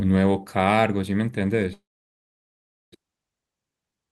un nuevo cargo, ¿sí me entiendes?